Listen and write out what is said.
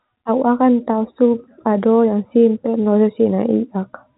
Au akan tao sup ado yang simpel no sesena iak.